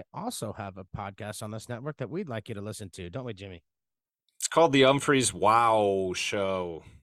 also have a podcast on this network that we'd like you to listen to, don't we, Jimmy? It's called the Umphreys Wow Show.